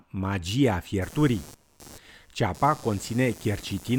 magia fierturii. Ceapa conține chercitină,